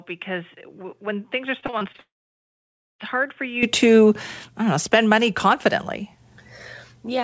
because w- when things are so uncertain it's hard for you to, I don't know, spend money confidently. Yeah,